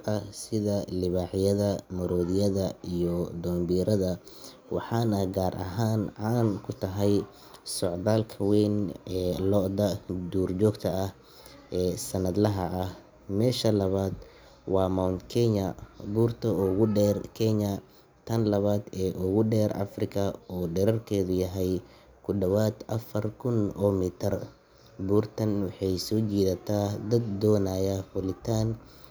ah sida libaaxyada, maroodiyada, iyo dhoombirada, waxaana gaar ahaan caan ku tahay socdaalka weyn ee lo’da duurjoogta ah ee sannadlaha ah. Meesha labaad waa Mount Kenya, buurta ugu dheer Kenya iyo tan labaad ee ugu dheer Afrika oo dhererkeedu yahay ku dhawaad afar kun oo mitir. Buurtan waxay soo jiidataa dad doonaya fuulitaan,